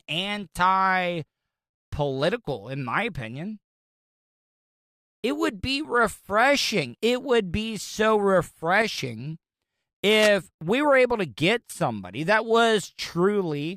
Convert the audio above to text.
anti political, in my opinion. It would be refreshing. It would be so refreshing if we were able to get somebody that was truly